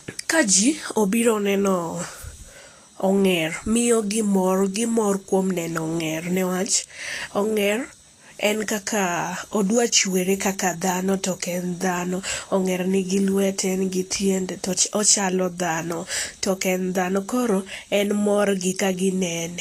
Ka ji obiro neno ong'er miyogi mor, gimor kuom neno ong'er newach ong'er en kaka dhano odwa chwere kaka dhano to ok en dhano. Ong'er nigi lwete, migi tiende to ochalo dhano to ok en dhano, koro en mor gi ka ginene